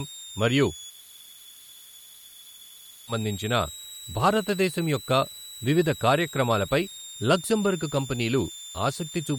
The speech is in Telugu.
మరియు సంబంధించిన భారతదేశం యొక్క వివిధ కార్యక్రమాలపై లక్సెంబర్గ్ కంపెనీలు ఆసక్తి